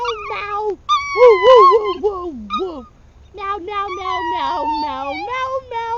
meow. Woo, woo, woo, woo, woo. Meow, meow, meow, meow, meow.